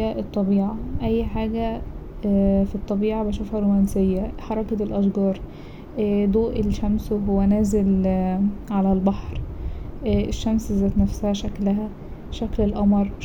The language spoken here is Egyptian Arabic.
الطبيعة أي حاجة في الطبيعة بشوفها رومانسية حركة الأشجار ضوء الشمس وهو نازل على البحر الشمس ذات نفسها شكلها شكل القمر